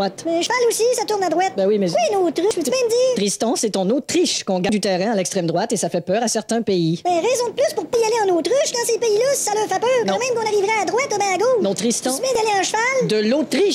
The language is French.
droite. Mais cheval aussi, ça tourne à droite. Bah oui, mais. Oui, une Autriche, tu me dire Tristan, c'est en Autriche qu'on gagne du terrain à l'extrême droite et ça fait peur à certains pays. Mais ben, raison de plus pour pas y aller en Autruche dans ces pays-là, ça leur fait peur. Quand même qu'on arriverait à droite ou à gauche. Non, Tristan. Tu d'y aller en cheval De l'Autriche Autriche